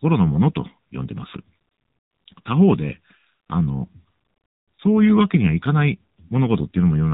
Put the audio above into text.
ころのものと呼んでます。他方で、あの、そういうわけにはいかない物事っていうのも世の